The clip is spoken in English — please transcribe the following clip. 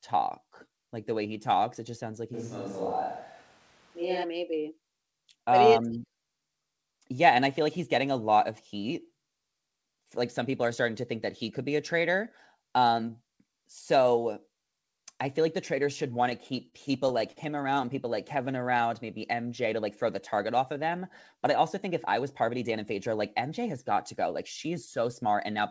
talk like the way he talks. It just sounds like he smokes a lot. Yeah, maybe. Um, is- yeah, and I feel like he's getting a lot of heat. Like some people are starting to think that he could be a traitor. Um, so I feel like the traitors should want to keep people like him around, people like Kevin around, maybe MJ to like throw the target off of them. But I also think if I was Parvati, Dan, and Phaedra, like MJ has got to go. Like she is so smart. And now